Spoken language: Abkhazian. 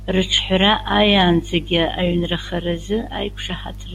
Рыҿҳәара ааиаанӡагьы аҩынрахаразы аиқәшаҳаҭра